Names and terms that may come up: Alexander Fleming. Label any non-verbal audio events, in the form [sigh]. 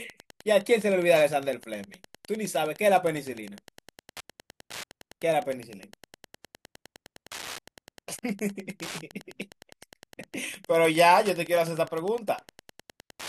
¿Y a quién se le olvida Alexander Fleming? Tú ni sabes qué es la penicilina. ¿Qué es la penicilina? [laughs] Pero ya, yo te quiero hacer esta pregunta.